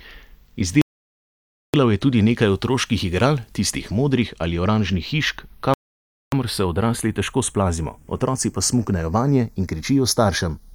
Izdelal je tudi nekaj otroških igral, tistih modrih ali oranžnih hišk, kamor se odrasli težko splazimo, otroci pa smuknejo vanje in kričijo staršem: